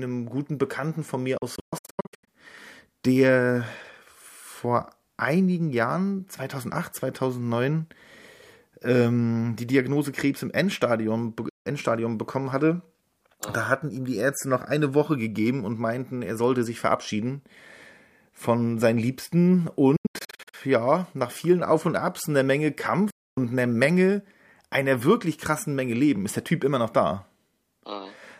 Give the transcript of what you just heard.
einem guten Bekannten von mir aus Rostock, der vor einigen Jahren, 2008, 2009, ähm, die Diagnose Krebs im Endstadium, Endstadium bekommen hatte Oh. da hatten ihm die Ärzte noch eine Woche gegeben und meinten, er sollte sich verabschieden von seinen Liebsten. Und ja, nach vielen Auf und Abs, einer Menge Kampf und einer Menge, einer wirklich krassen Menge Leben, ist der Typ immer noch da. Mhm.